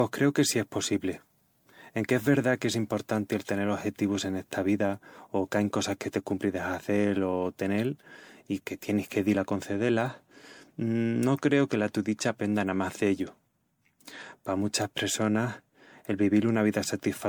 Pos creu que sí es possibli. Enque es verdá que es importanti el tenel ojetivus en esta vida o qu'ain cosas que te cumpri de hazel o tenel, i que tienis que dil a concedé-las. No creu que la tu dicha penda namás d'ellu. Pa muchas pressonas el vivil una vida